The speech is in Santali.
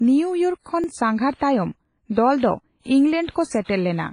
ᱱᱤᱭᱩᱤᱭᱚᱨᱠ ᱠᱷᱚᱱ ᱥᱟᱸᱜᱷᱟᱨ ᱛᱟᱭᱚᱢ ᱫᱚᱞᱫᱚ ᱤᱝᱞᱚᱮᱱᱰ ᱠᱚ ᱥᱮᱴᱮᱨ ᱞᱮᱱᱟ ᱾